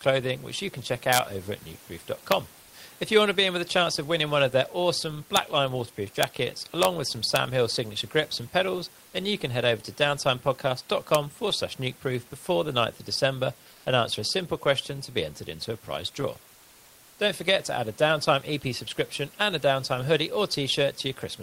clothing, which you can check out over at nukeproof.com. If you want to be in with a chance of winning one of their awesome Blackline waterproof jackets, along with some Sam Hill signature grips and pedals, then you can head over to downtimepodcast.com forward slash nukeproof before the 9th of December and answer a simple question to be entered into a prize draw. Don't forget to add a downtime EP subscription and a downtime hoodie or t shirt to your Christmas